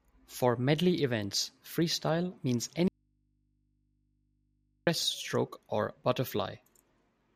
For medley events, freestyle means any breaststroke or butterfly.